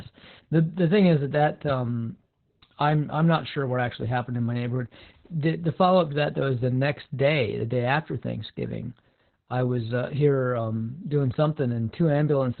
The the thing is that that um, I'm I'm not sure what actually happened in my neighborhood. The the follow up to that though is the next day, the day after Thanksgiving, I was uh, here um, doing something, and two ambulances